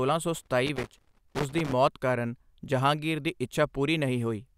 ਸੋਲਾਂ ਸੌ ਸਤਾਈ ਵਿੱਚ ਉਸ ਦੀ ਮੌਤ ਕਾਰਨ ਜਹਾਂਗੀਰ ਦੀ ਇੱਛਾ ਪੂਰੀ ਨਹੀਂ ਹੋਈ।